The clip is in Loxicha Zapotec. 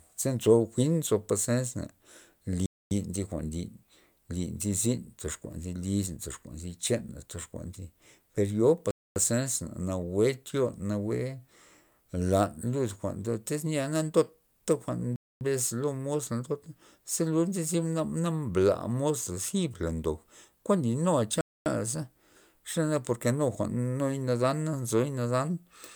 ze nzo jwi'n nzo pazesna lin thi jwa'n lin, lin thi zin toxkuan zi lisna toxkuan zi chana toxkuan zi per yo pazesna nawue tyon nawue lan lud jwa'n ndo tyz nea toja mbes la lo mos a toda ze lulka naba mbla mos za zibla ndob kuan linua chanla za xanak por ke nu jwa'n nuy nadana nzoy nadan